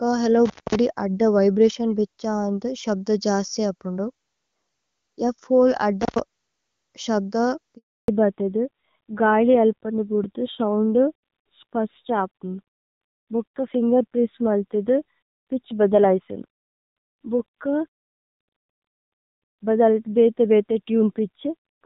Hollow body അദ്ദ vibration ബേഛ അന്ദു ശബ്ദ। ജസേ അപ്പുന്ദു ഫ് ഹോലേ അദ്ദ ശബ്ദ। ബത്ഥിദു ഗാലി അല്പന്നു ബുദുഥു സോഉന്ദ്। സ്പസ്ത അപ്പുന്ദു ഭുക്ക ഫിന്ഗേര് പ്രേസ്സ് മല്ഥിദു। പിത്ഛ് ബദലൈസു ഭുക്ക ബദലിഥ്। ബേഥേ ബേഥേ തുനേ പിത്ഛ്